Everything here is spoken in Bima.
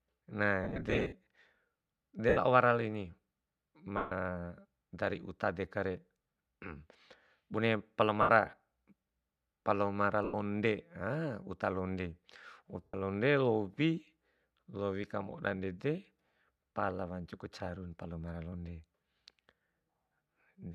na ede de la'o warali ni ma dari uta dekare bune palomara, palomara londe hee uta londe, uta londe lowi, loei ka moda ndede pala wancuku carun palomara londe de.